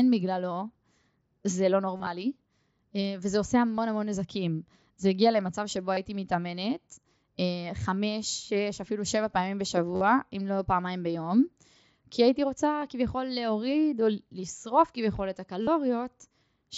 בגללו, זה לא נורמלי, אה, וזה עושה המון המון נזקים. זה הגיע למצב שבו הייתי מתאמנת אה, חמש, שש, אפילו שבע פעמים בשבוע, אם לא פעמיים ביום, כי הייתי רוצה כביכול להוריד או לשרוף כביכול את הקלוריות,